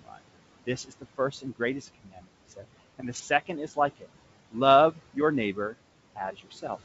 mind. This is the first and greatest commandment, he said. And the second is like it love your neighbor as yourself.